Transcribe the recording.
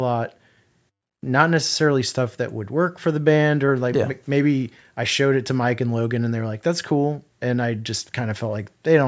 lot not necessarily stuff that would work for the band or like yeah. m- maybe I showed it to Mike and Logan and they were like, that's cool. And I just kind of felt like they don't